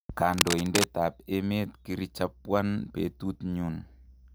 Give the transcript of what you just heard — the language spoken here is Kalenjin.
kandoitet ap emet kirichapwan petut nyun."